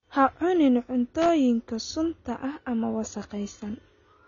Ha cunin cuntooyinka sunta ah ama wasakhaysan.